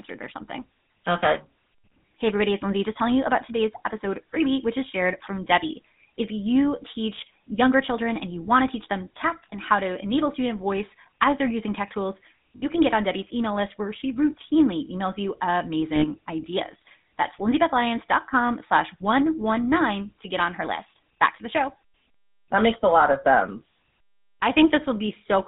answered or something. Okay. Hey, everybody, it's Lindsay just telling you about today's episode freebie, which is shared from Debbie. If you teach younger children and you want to teach them tech and how to enable student voice as they're using tech tools, you can get on Debbie's email list where she routinely emails you amazing ideas. That's lindsaybethlyons.com slash 119 to get on her list. Back to the show. That makes a lot of sense. I think this would be so